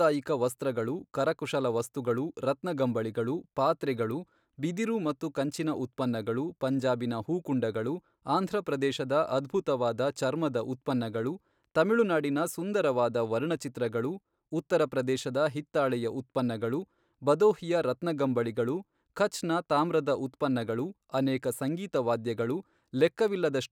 ವಸ್ತ್ರಗಳು, ಕರಕುಶಲ ವಸ್ತುಗಳು, ರತ್ನಗಂಬಳಿಗಳು, ಪಾತ್ರೆಗಳು, ಬಿದಿರು ಮತ್ತು ಕಂಚಿನ ಉತ್ಪನ್ನಗಳು, ಪಂಜಾಬಿನ ಹೂಕುಂಡಗಳು, ಆಂಧ್ರಪ್ರದೇಶದ ಅದ್ಭುತವಾದ ಚರ್ಮದ ಉತ್ಪನ್ನಗಳು, ತಮಿಳುನಾಡಿನ ಸುಂದರವಾದ ವರ್ಣಚಿತ್ರಗಳು, ಉತ್ತರ ಪ್ರದೇಶದ ಹಿತ್ತಾಳೆಯ ಉತ್ಪನ್ನಗಳು, ಬದೋಹಿಯ ರತ್ನಗಂಬಳಿಗಳು, ಕಛ್ ನ ತಾಮ್ರದ ಉತ್ಪನ್ನಗಳು, ಅನೇಕ ಸಂಗೀತ ವಾದ್ಯಗಳು, ಲೆಕ್ಕವಿಲ್ಲದಷ್ಟು